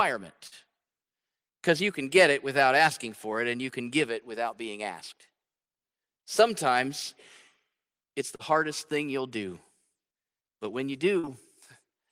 requirement, because you can get it without asking for it and you can give it without being asked. Sometimes it's the hardest thing you'll do, but when you do,